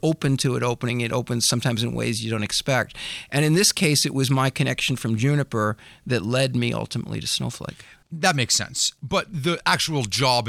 open to it opening, it opens sometimes in ways you don't expect. And in this case, it was my connection from Juniper that led me ultimately to Snowflake. That makes sense. But the actual job